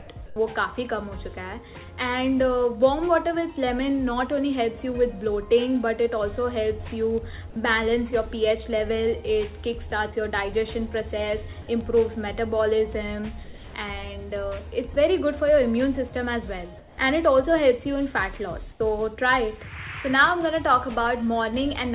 वो काफ़ी कम हो चुका है and warm water with lemon not only helps you with bloating but it also helps you balance your P H level it kick start your digestion process improves metabolism and it's very good for your immune system as well and it also helps you in fat loss so try it so now am gonna talk about morning and